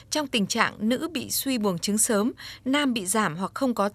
trong tình trạng nữ bị suy buồng trứng sớm, nam bị giảm hoặc không có tinh